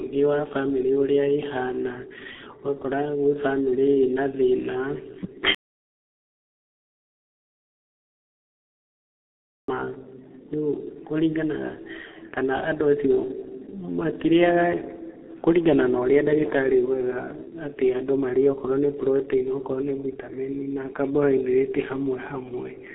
ũngĩ wa bamĩrĩ ũrĩa ĩhana ũgakora gwĩ bamĩrĩ ĩna thĩna nyama, rĩu kũringanaga kana andũ acio matirĩaga kũringana na ũrĩa ndagĩtarĩ augaga atĩ andũ marĩe okorwo nĩ puroteini, okorwo nĩ vitameni na kambohaindĩrĩti hamwe hamwe,